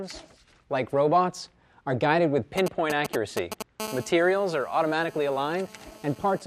like robots, are guided with pinpoint accuracy. Materials are automatically aligned, and parts